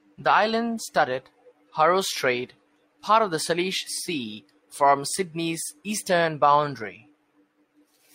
The island-studded Haro Strait, part of the Salish Sea forms Sidney's eastern boundary.